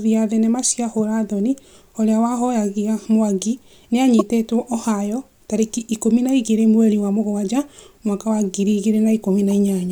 ya thenema cia hũra thoni ũrĩa wahũoyagia Mwangi nĩanyitĩtwo Ohio tariki ikũmi na igĩrĩ mweri wa mũgwanja mwaka wa ngiri igĩrĩ na ikũmi na inyanya.